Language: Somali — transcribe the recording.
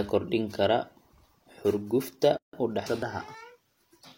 kordhin kara xurgufta u dhaxaysa beelaha.